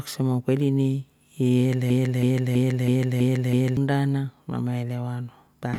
kusema ukweli ni ielewana ikundana na maelewano